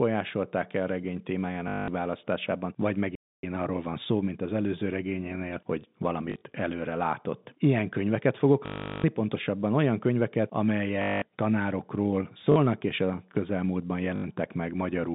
befolyásolták el regény témájának kiválasztásában, vagy megint arról van szó, mint az előző regényénél, hogy valamit előre látott. Ilyen könyveket fogok pontosabban olyan könyveket, amelyek tanárokról szólnak, és a közelmúltban jelentek meg magyarul,